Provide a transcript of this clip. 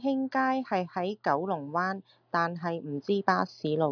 興街係喺九龍灣但係唔知巴士路